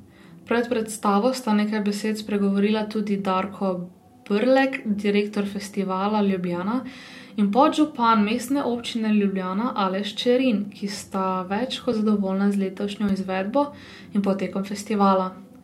Pred predstavo sta nekaj besed spregovorila tudi Darko Brlek, direktor Festivala Ljubljana, in podžupan Mestne občine Ljubljana Aleš Čerin, ki sta več kot zadovoljna z letošnjo izvedbo in potekom festivala.